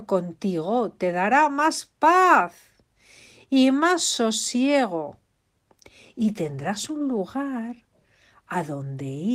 contigo te dará más paz y más sosiego y tendrás un lugar a donde